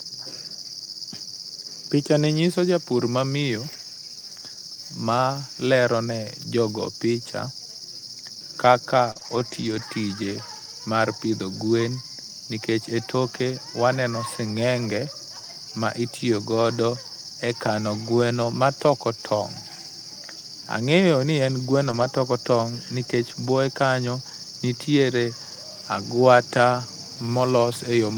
picha ni nyiso japur mamiyo malero ne jogo picha kaka otiyo tije mar pidho gwen nikech etoke waneno sing'enge ma itiyo godo e kano gweno matoko tong'. Ang'eyo ni en gweno matoko tong' nikech buoye kanyo nitiere agwata molos eyo